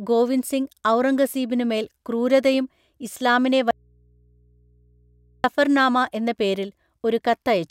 ഗോവിന്ദ് സിംഗ് ഔറംഗസീബിനുമേല്‍ ക്രൂരതയും ഇസ്ലാമിനെ സഫർനാമ എന്ന പേരിൽ ഒരു കത്ത് അയച്ചു,